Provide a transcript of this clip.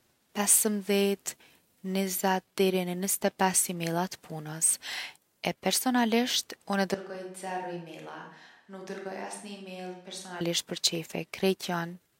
15, 20 deri në 25 imella t’punës. E personalisht unë dergoj 0 imella, nuk dërgoj asni imell personalisht për qefi, krejt jon